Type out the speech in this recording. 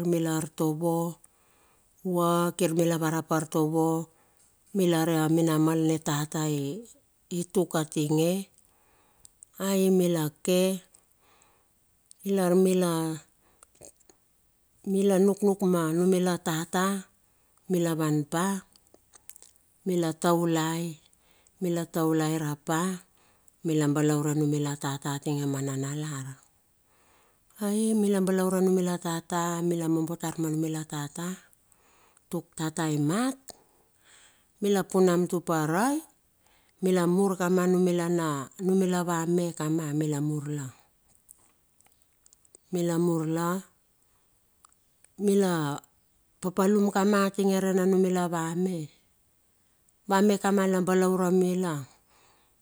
mila artovo, vua kir mila varap artovo, mila re a minamal ni tata i tuk atinge, ai mila ke lar mila, mila nuknuk ma numila tata. Mila wan pa mila taulai, mila taulai rapa, mila balaure numila tata atinge ma nanalar. Ai mila balaure numila tata, mila mombo tar manumila tata tuk tata i mat, mila punam tupar ai. Mila mur kama numila na, numila vame kama mila mur la. Mila mur la, mila papalum kama tinge rena numila vame, vame kama la balaure mila.